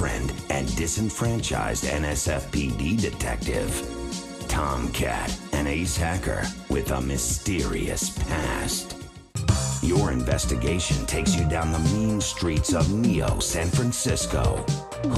friend and disenfranchised NSFPD detective. Tomcat, an ace hacker with a mysterious past. Your investigation takes you down the mean streets of Neo San Francisco.